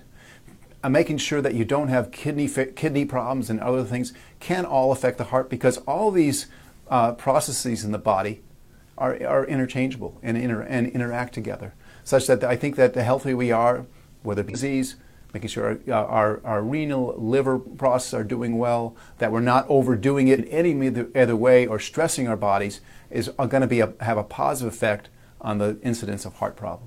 uh, making sure that you don't have kidney, kidney problems and other things can all affect the heart because all these uh, processes in the body are, are interchangeable and, inter and interact together such that I think that the healthier we are, whether it be disease, making sure our, uh, our, our, renal liver processes are doing well, that we're not overdoing it in any other way or stressing our bodies is uh, going to be a, have a positive effect on the incidence of heart problems.